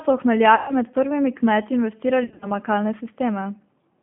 so hmeljarji med prvimi kmeti investirali v namakalne sisteme.